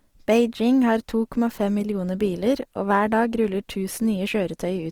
Beijing har 2,5 millioner biler, og hver dag ruller 1000 nye kjøretøy